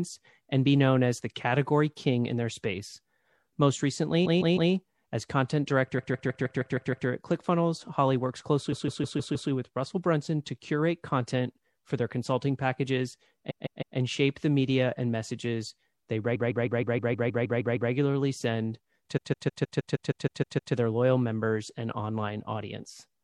and be known as the category king in their space. Most recently, as content director at ClickFunnels, Holly works closely with Russell Brunson to curate content for their consulting packages and shape the media and messages they regularly send to their loyal members and online audience.